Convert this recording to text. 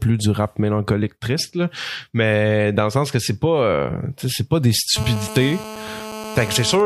plus du rap mélancolique triste là. mais dans le sens que c'est pas euh, c'est pas des stupidités fait que c'est sûr